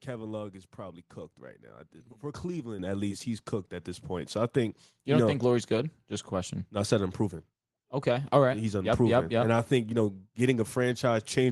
Kevin Love is probably cooked right now. For Cleveland, at least, he's cooked at this point. So I think you don't you know, think Laurie's good. Just question. No, I said improving. Okay, all right. He's improving, yep, yep, yep. and I think you know getting a franchise changer